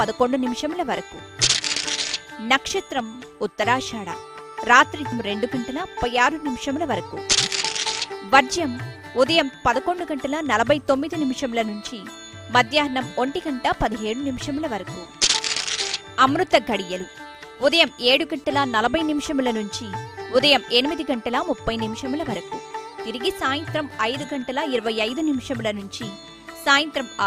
పదకొండు నిమిషముల వరకు నక్షత్రం ఉత్తరాషాఢ రాత్రి రెండు గంటల ముప్పై ఆరు నిమిషముల వరకు వర్జ్యం ఉదయం పదకొండు గంటల నలభై తొమ్మిది నిమిషముల నుంచి మధ్యాహ్నం ఒంటి గంట పదిహేడు నిమిషముల వరకు అమృత గడియలు ఉదయం ఏడు గంటల నలభై నిమిషముల నుంచి ఉదయం ఎనిమిది గంటల ముప్పై నిమిషముల వరకు తిరిగి సాయంత్రం ఐదు గంటల ఇరవై ఐదు నిమిషముల నుంచి సాయంత్రం